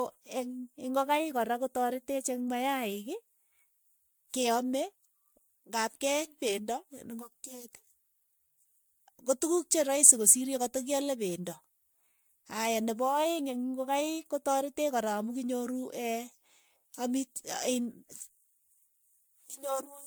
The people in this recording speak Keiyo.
eng' ingokaik kora kotareteech eng' mayaik, keaame, ngap keeny pendo ingokiet ko tukuuk che rahisi kosiir ye katakiale pendo, aya nepo aeng' eng' ingokaik kotareteech kora amu kinyoru amitw iin inyoruu